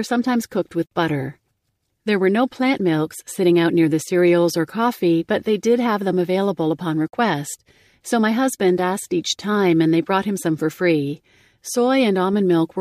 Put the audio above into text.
sometimes cooked with butter. There were no plant milks sitting out near the cereals or coffee, but they did have them available upon request. So my husband asked each time and they brought him some for free. Soy and almond milk